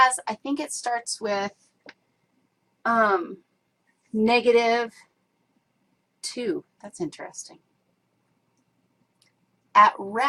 I think it starts with um, negative 2. That's interesting. At